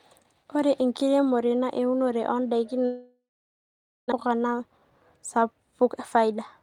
ore enkiremore naa eunore oo ndaiki mbuka naa sapuk faida